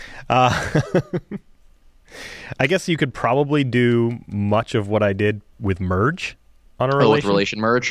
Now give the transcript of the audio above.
Uh, I guess you could probably do much of what I did with merge on a oh, relation. with relation merge?